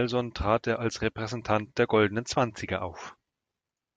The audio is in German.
Nelson trat er als Repräsentant der Goldenen Zwanziger auf.